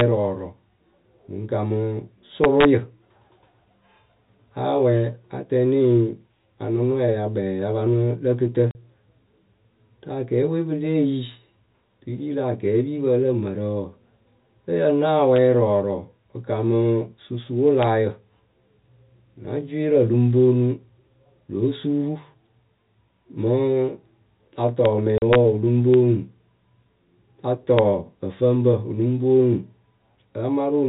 rɔɔrɔ, ŋwʊ ŋ kamɨ sʊrʊyǝ, láa wɛɛ áa tɛnɩ ŋ anʊnɔyǝ ya kpɛɛ ya panɨ lǝ kɨtǝ Rɨ akɛɛpǝ we pɨ lée yii. Pɨ ri rɨ akɛɛpipǝ lǝ mǝrǝ wɔɔ, lǝ yǝ náa wɛɛ rɔɔrɔ ŋ kamɨ susuwʊlaayǝ Na jwɩɩrǝ ɖɨŋ poŋ onuŋ, lóo suuru Mɨŋ la tɔɔ mɛŋwǝ wɨ lɨŋ poŋ oŋuŋ La tɔɔ ǝfǝŋpǝ wɨ lɨŋ poŋ oŋuŋ, ǝ a marɨ